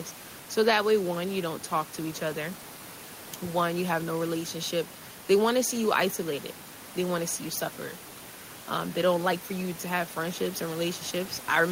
So that way, one, you don't talk to each other one you have no relationship they want to see you isolated they want to see you suffer um, they don't like for you to have friendships and relationships i